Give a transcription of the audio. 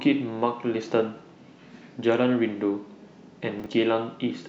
Bukit Mugliston Jalan Rindu and Geylang East